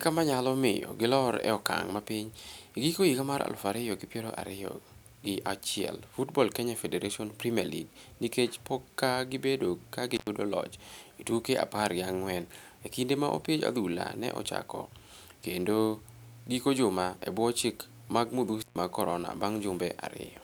kama nyalo miyo golor e okang' mapiny e giko higa mar aluf ariyo gi piero ariyo gi achiel Football Kenya Federation Premier League nikech pok ka gibedo ka giyodo loch e tuke apar gi ang'wen e kinde ma opich adhula ne ochako kendo e giko juma e bwo chike mag madhusi mag Corona bang' jumbe ariyo.